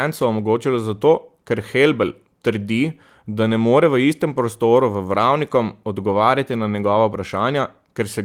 omogočilo zato, ker Helbl trdi, da ne more v istem prostoru v Vravnikom odgovarjati na njegova vprašanja, ker se